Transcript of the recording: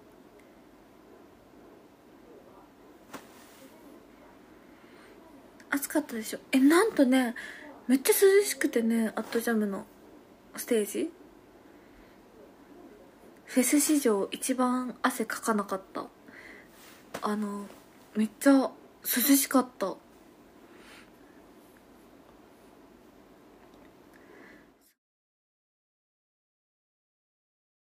かったでしょえなんとねめっちゃ涼しくてねアットジャムのステージフェス史上一番汗かかなかったあのめっちゃ涼しかったそう汗かいたのはかいてるんですけど